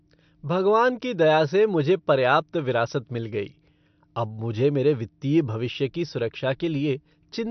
भगवान की दया से मुझे पर्याप्त विरासत मिल गयी। अब मुझे मेरे वित्तीय भविष्य की सुरक्षा के लिए